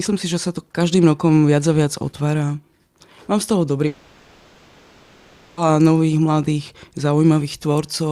Myslím si, že sa to každým rokom viac a viac otvára. Mám z toho dobrý veľa nových, mladých, zaujímavých tvorcov,